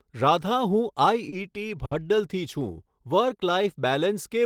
રાધા હું આઈઇટી ભડ્ડલથી છું વર્ક લાઇફ બેલેન્સ